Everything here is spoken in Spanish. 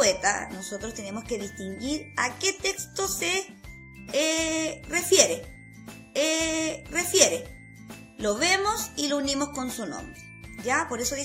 silueta, nosotros tenemos que distinguir a qué texto se eh, refiere. Lo vemos y lo unimos con su nombre. ¿Ya? Por eso dice